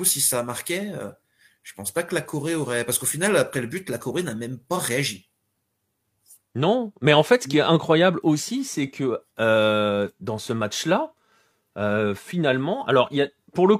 coup si ça marquait, euh, je pense pas que la Corée aurait. Parce qu'au final, après le but, la Corée n'a même pas réagi. Non, mais en fait, ce qui est mm. incroyable aussi, c'est que euh, dans ce match-là, euh, finalement, alors pour le